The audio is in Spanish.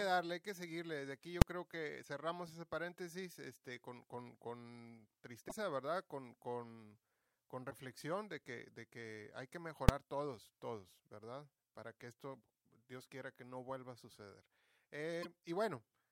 darle, hay que seguirle. Desde aquí yo creo que cerramos ese paréntesis este, con, con, con tristeza, ¿verdad? Con, con, reflexión de que, de que hay que mejorar todos, todos, ¿verdad? Para que esto, Dios quiera que no vuelva a suceder. Eh, y bueno,